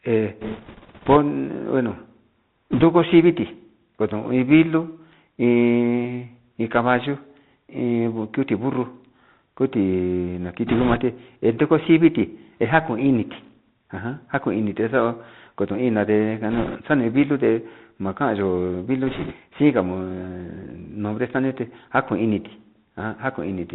he pon bueno nruku civite konoti vilu he inka vayuu iin kuti burro koti nakiti kuu mate he ruku civiti, kenjan kon iti ajan njakuu initi xo'o koto inate njano xane vilo te makayo vilo xhi xika mo'o he nombre xa'a ñote akon initi ajan ko'o initi